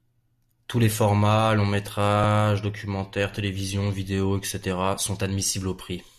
Tous les formats - longs-métrages, documentaires, télévision, vidéo, etc. - sont admissibles au prix.